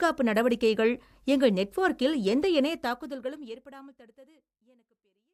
பாதுகாப்பு நடவடிக்கைகள், எங்கள் நெட்வொர்க்கில் எந்த இணையத் தாக்குதல்களும் ஏற்படாமல் தடுத்தது எனக்கு பெரிய